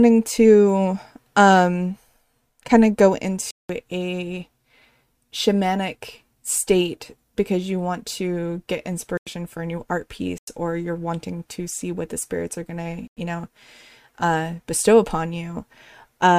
wanting to um kind of go into a shamanic state because you want to get inspiration for a new art piece or you're wanting to see what the spirits are going to, you know, uh, bestow upon you. Uh,